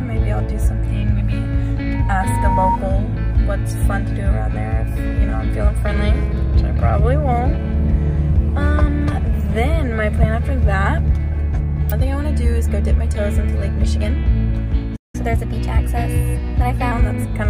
Maybe I'll do something, maybe ask a local what's fun to do around there if, you know, I'm feeling friendly, which I probably won't. Um, then my plan after that, one thing I wanna do is go dip my toes into Lake Michigan. So there's a beach access that I found that's kind